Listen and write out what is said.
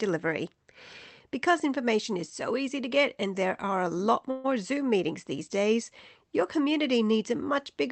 delivery. Because information is so easy to get and there are a lot more Zoom meetings these days, your community needs a much bigger